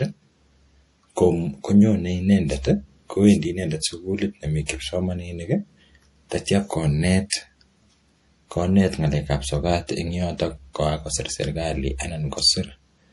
konyone inendet kowendi inendet sugulit nemi kipsomaniniki teityo konet ngalekab sokati en yotok yekakosir serkalit anan kosir